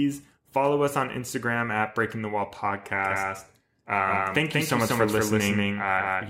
follow us on Instagram at Breaking the Wall Podcast. Um, thank you so much for listening. Uh, you